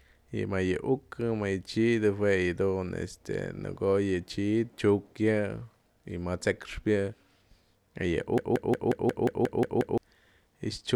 Më ya uk yë'ë uk më yë'ë chi'itën jue yë'ë dun este në ko'o chi'it xyu'ukyë yë'ë y më t'sexkpë yë'ë a yë'ë y